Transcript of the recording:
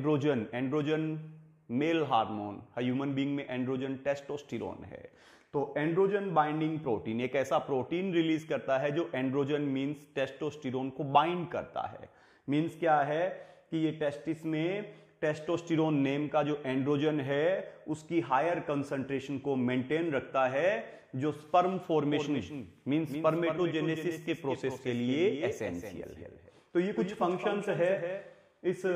androgen androgen male hormone human being में androgen testosterone है तो एंड्रोजन बाइंडिंग प्रोटीन एक ऐसा प्रोटीन रिलीज करता है जो एंड्रोजन मीन्स टेस्टोस्टिरोन को बाइंड करता है मीन्स क्या है कि ये टेस्टिस में टेस्टोस्टिरोन नेम का जो एंड्रोजन है उसकी हायर कंसंट्रेशन को मेंटेन रखता है जो स्पर्म फॉर्मेशन मीन्स स्पर्मेटोजेनेसिस के प्रोसेस के लिए एसेंशियल है तो ये कुछ फंक्शंस है इस